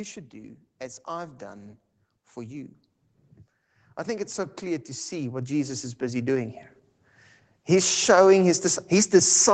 should do as I've done for you. I think it's so clear to see what Jesus is busy doing here. He's showing his, he's